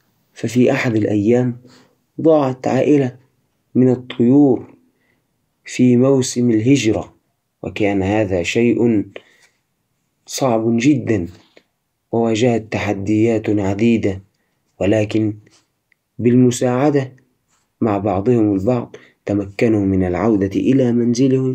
في أحد الأيام، ضاعت عائلة من الطيور في أثناء موسم الهجرة. بعدما تاهوا عن بقيه القطيع، بدأوا يشعرون بالخوف والقلق. لكن الأم كانت تحاول تهدءه صغارها. قدرت أن تبحث عن علامات تدلهم على الاتجاه الصحيح، فتوجهوا نحو الجبال القريبة. وخلال رحلتهم، التقوا ببعض الحيوانات اللي قدمت لهم